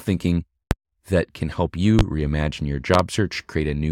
thinking that can help you reimagine your job search, create a new